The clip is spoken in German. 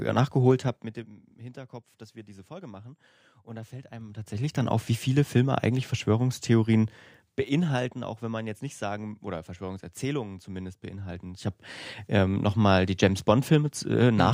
nachgeholt habe mit dem Hinterkopf, dass wir diese Folge machen. Und da fällt einem tatsächlich dann auf, wie viele Filme eigentlich Verschwörungstheorien beinhalten, auch wenn man jetzt nicht sagen, oder Verschwörungserzählungen zumindest beinhalten. Ich habe ähm, nochmal die James Bond-Filme äh, mhm.